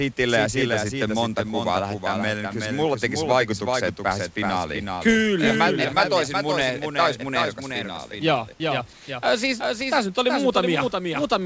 Sitille ja siitä sitten monta kuvaa lähettää meille. Niin kyllä se mulla tekisi vaikutuksen, että pääsisi finaaliin. Kyllä, et mä, kyllä. Että mä toisin mun, e- että tämä olisi mun ehdokas finaali. Joo, joo. Äh, siis tässä nyt oli muutamia, muutamia